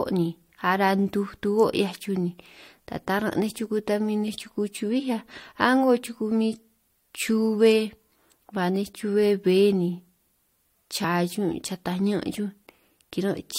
ni, ara ntuj tu'boj 'hiaj chuj ni ta taran' nej chuku ta min nej chuku chu'bí 'hiaj, a'ngo chuku ta min chubbe ba nej chubbe bbe ni cha chuj ñún' chata ñan' chuj, kiran'